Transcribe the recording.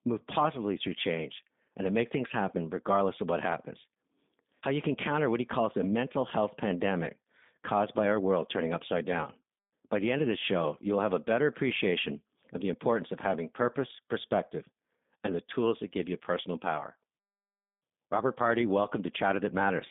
move positively through change, and to make things happen regardless of what happens. How you can counter what he calls the mental health pandemic caused by our world turning upside down. By the end of this show, you'll have a better appreciation of the importance of having purpose, perspective, and the tools that give you personal power. Robert Pardi, welcome to Chatter That Matters.